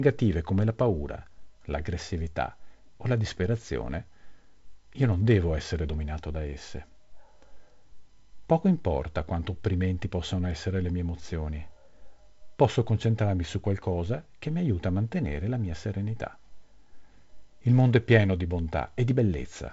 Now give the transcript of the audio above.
negative come la paura, l'aggressività o la disperazione, io non devo essere dominato da esse. Poco importa quanto opprimenti possano essere le mie emozioni. Posso concentrarmi su qualcosa che mi aiuta a mantenere la mia serenità. Il mondo è pieno di bontà e di bellezza